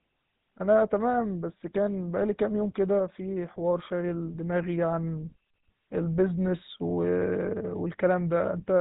انا تمام بس كان بقالي كام يوم كده في حوار شاغل دماغي عن البيزنس و... والكلام ده انت